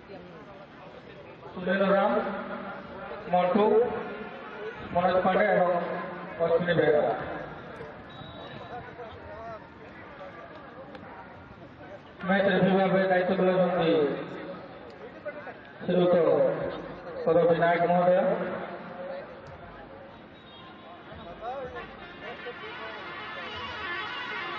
সুরেন্দ্ররাম মন্টু মনোজ পাণ্ডে এবং Ashwini বেগা match referee দায়িত্ব তুলে শ্রীযুক্ত পদবিনায়ক মহোদয়